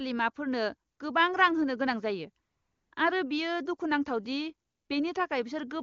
फरायसालिमाफोरनो गोबां रां होनो गोनां जायो आरो बेयो दुखुनांथाव दि बेनि थाखाय बिसोर